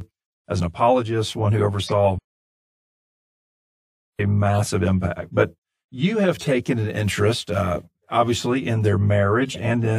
as an apologist, one who oversaw a massive impact. But you have taken an interest, uh, obviously, in their marriage and